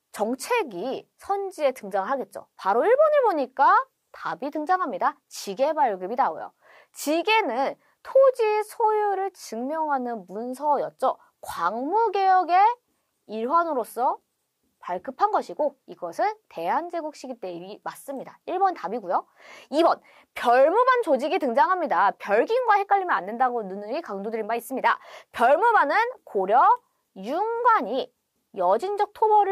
정책이 선지에 등장하겠죠. 바로 일본을 보니까 답이 등장합니다. 지계 발급이 나와요지계는 토지 소유를 증명하는 문서였죠. 광무개혁의 일환으로서 발급한 것이고 이것은 대한제국 시기 때이 맞습니다. 1번 답이고요. 2번 별무반 조직이 등장합니다. 별긴과 헷갈리면 안 된다고 누누이 강조드린 바 있습니다. 별무반은 고려, 윤관이 여진적 토벌을